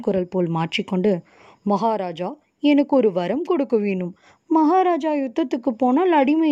குரல் போல் மாற்றிக்கொண்டு மகாராஜா எனக்கு ஒரு வரம் கொடுக்க வேணும் மகாராஜா யுத்தத்துக்கு போனால் அடிமையையும்